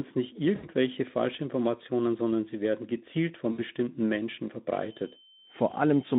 es nicht irgendwelche Falschinformationen, sondern sie werden gezielt von bestimmten Menschen verbreitet. Vor allem zum